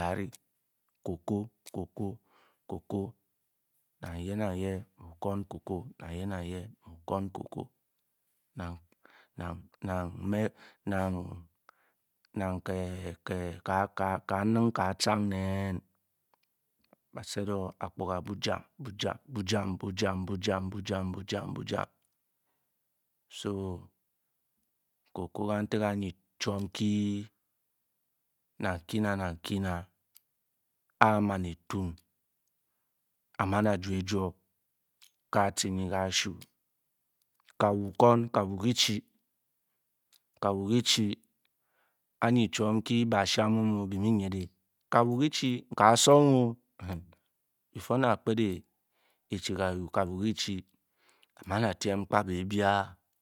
cocoa nang yé nang yé mu otewon cocoa. nang ke' a' nin ká cianeg nen bácé o akpuga bajam bajam so cocoa kantak anyi chwon nkyi nang kyi na. nang kyina ke a man etun a' man ajwo- ejwo ke a'ci nyi ké ashib kawu kwau. kawu kyi chi hkáá anyi chwon nkyi be-asha mu-mu mu nydeng. kawo-kyi chi nkaá song-o before ne a'kpet e-chi kawu ku-chi a'man a'tyiem kpá bebia.